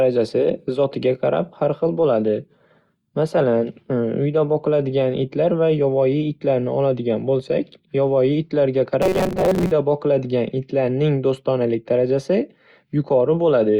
darajasi zotiga qarab har xil bo'ladi. Masalan uyda boqiladigan itlar va yovvoyi itlarnin oladigan bo'lsak, yovvoyi itlarga qaraganda uyda boqiladigan itlarning do'stonalik darajasi yuqori bo'ladi.